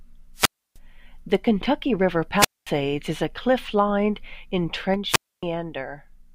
The Kentucky River Palisades is a cliff-lined entrenched meander.